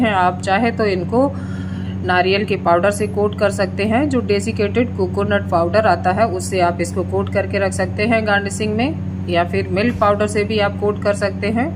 हैं आप चाहे तो इनको नारियल के पाउडर से कोट कर सकते हैं जो डेसिकेटेड कोकोनट पाउडर आता है उससे आप इसको कोट करके रख सकते हैं गार्निशिंग में या फिर मिल्क पाउडर से भी आप कोट कर सकते हैं